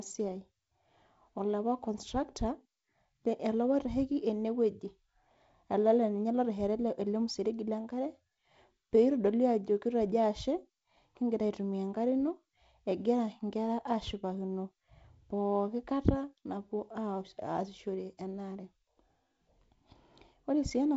enasiai. Olapa constructor ,olapa oitasheki enewueji. Ele naa ninye lotesheta ele museregi lenkare, pitodoli ajo kitejo ashe, kigira aitumia enkare ino, egira nkera ashipakino pooki kata napuo aasishore enaare. Ore si ena